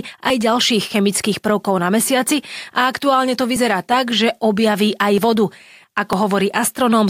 aj ďalších chemických prvkov na mesiaci a aktuálne to vyzerá tak, že objaví aj vodu. Ako hovorí astronóm